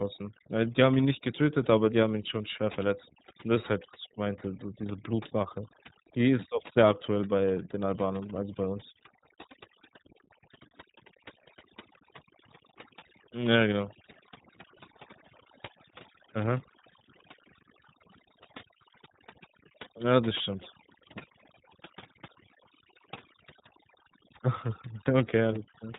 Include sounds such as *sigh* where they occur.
geschossen. Äh, Die haben ihn nicht getötet, aber die haben ihn schon schwer verletzt. Und das ist halt, was ich meinte, so diese Blutlache. Die ist auch sehr aktuell bei den Albanern, also bei uns. Ja, genau. Aha. Ja, das stimmt. *laughs* Okay, alles klar.